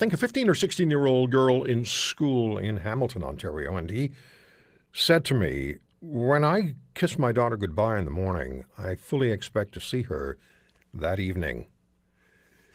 think, a 15 or 16 year old girl in school in Hamilton, Ontario. And he said to me, When I kiss my daughter goodbye in the morning, I fully expect to see her that evening.